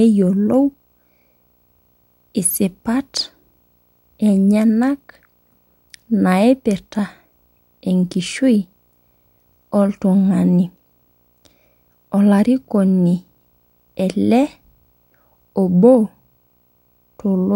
neyiolou isipat enyenak naipirta enkishui oltung'ani. Olarikino ele obo too